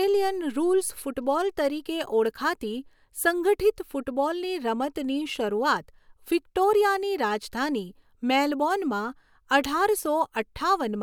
Australian rules football તરીકે ઓળખાતી સંગઠિત ફૂટબોલની રમતની શરૂઆત વિક્ટોરિયાની રાજધાની મેલબોર્નમાં અઢારસો અઠ્ઠાવનમાં